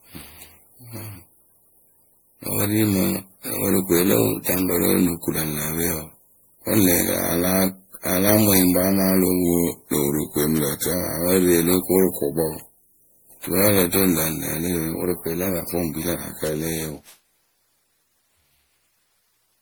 wǝ́ wɨ ri mɨŋ Worokoe lǝ dɛŋpǝrǝ we ŋ no kuŋ lǝ lǝ e pe yee wǝǝ, wǝ́ le a yaa láa a ya láa mwɛŋnyuŋkpǝ amaa o lóo pwo lö worokoe mɨ lǝ ǝtǝpǝ wǝ́ e ree o loo ko rɨ wɨkʊʊkpǝ wǝǝ, tuwǝ we o lo do lǝ lǝ e le pe yee Worokoe lǝ pǝ fɨ wɨ ŋ kpii lǝ rɨ akaakǝ e lée yee wɨ.